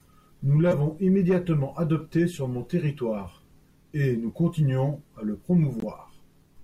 Nous l’avons immédiatement adopté sur mon territoire, et nous continuons à le promouvoir.